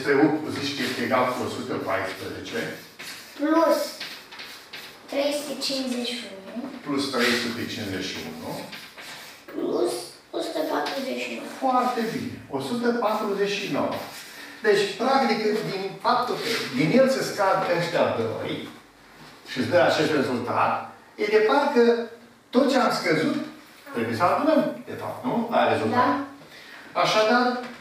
despre U zici că este egal cu 114. Plus 351. Plus 351. Plus 149. Foarte bine. 149. Deci, practic, din faptul că din el se scad ăștia doi și îți dă acest rezultat, e de parcă tot ce am scăzut, trebuie să adunăm, de fapt, nu? La rezultat. Da. Așadar,